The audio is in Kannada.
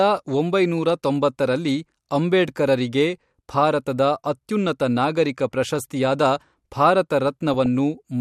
ಒಂಬೈನೂರ ತೊಂಬತ್ತರಲ್ಲಿ ಅಂಬೇಡ್ಕರರಿಗೆ ಭಾರತದ ಅತ್ಯುನ್ನತ ನಾಗರಿಕ ಪ್ರಶಸ್ತಿಯಾದ ಭಾರತ ರತ್ನವನ್ನು